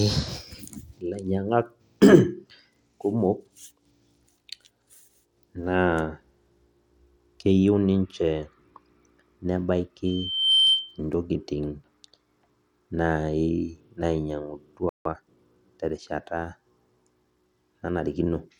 ilainyangak kumok na keyieu ninche nebaiki ntokitin nainyangutua terishata nanarikino